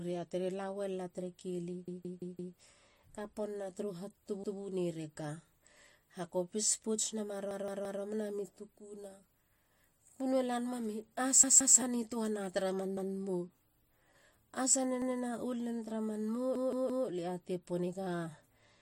norie hateir ela uelala tere keli kapon na turu hatutubune reka. Hakopis pouts nama romana mi tukuna. Tukuno e lanama mi asa nitua na tara man mou. asanena oulnen tara man mou lie atei poniga